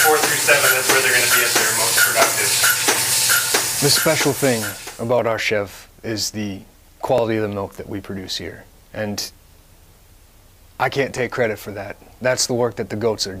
four through seven, that's where they're going to be at their most productive. The special thing about our chèvre is the quality of the milk that we produce here. And I can't take credit for that. That's the work that the goats are